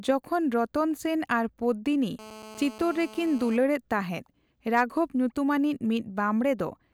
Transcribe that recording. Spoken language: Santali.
ᱡᱚᱷᱚᱱ ᱨᱚᱛᱚᱱ ᱥᱮᱱ ᱟᱨ ᱯᱚᱫᱫᱤᱱᱤ ᱪᱤᱛᱳᱨ ᱨᱮᱠᱤᱱ ᱫᱩᱞᱟᱹᱲ ᱮᱫ ᱛᱟᱦᱮᱸᱫ, ᱨᱟᱜᱷᱚᱵ ᱧᱩᱛᱩᱢᱟᱱᱤᱡ ᱢᱤᱫ ᱵᱟᱵᱽᱬᱮ ᱫᱚ